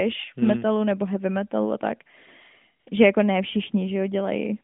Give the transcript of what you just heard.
seš, v hmm. metalu nebo heavy metalu a tak. Že jako ne všichni, že jo, dělají